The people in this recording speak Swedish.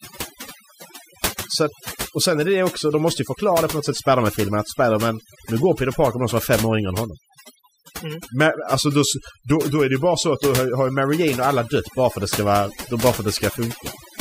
Så att och sen är det också, de måste ju förklara det på något sätt, Spiderman-filmen, att Spiderman, nu går Peter Parker med någon som var fem år yngre än honom. Mm. Men, alltså då, då, då, är det ju bara så att då har ju Mary Jane och alla dött bara för att det ska, vara, då, bara för att det ska funka. Mm.